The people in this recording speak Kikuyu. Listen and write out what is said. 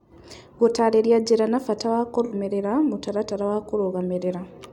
Gũtarĩria njĩra na bata wa kũrũmĩrĩra mũtaratara wa kũrũgamĩrĩra